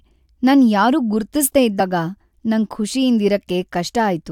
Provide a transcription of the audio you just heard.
ನನ್ ಯಾರೂ ಗುರ್ತಿಸ್ದೆ ಇದ್ದಾಗ ನಂಗ್ ಖುಷಿಯಿಂದ್ ಇರಕೆ ಕಷ್ಟ ಆಯ್ತು.